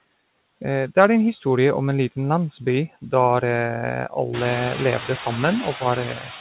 Det er en historie om en liten landsby der alle levde sammen og var